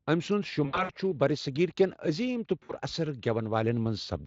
أمۍ سُند شُمار چھُ برِ صغیر کٮ۪ن عظیم تہٕ پُر اثر گٮ۪ون والٮ۪ن منٛز